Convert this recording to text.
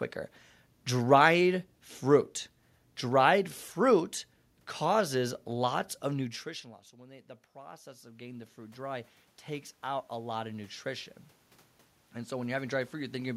quicker. Dried fruit. Dried fruit causes lots of nutrition loss. So when they, the process of getting the fruit dry takes out a lot of nutrition. And so when you're having dried fruit, you think you're